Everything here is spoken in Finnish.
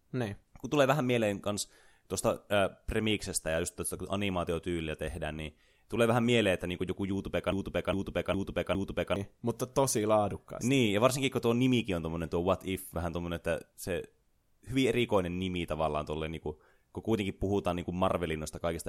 Niin. Kun tulee vähän mieleen kans tuosta äh, premiksestä ja just tuosta kun animaatiotyyliä tehdään, niin tulee vähän mieleen, että niin joku YouTube-kanava mutta tosi laadukkaasti. Niin, ja varsinkin kun tuo nimikin on tuommoinen, tuo What If, vähän tuommoinen, että se hyvin erikoinen nimi tavallaan tuolle, niin kuin, kun kuitenkin puhutaan niin Marvelin noista kaikista